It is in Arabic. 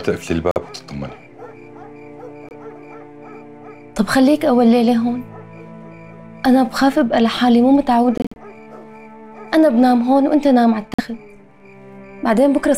تقفلي الباب وتطمني طب خليك اول ليله هون انا بخاف ابقى لحالي مو متعوده انا بنام هون وانت نام على التخت بعدين بكره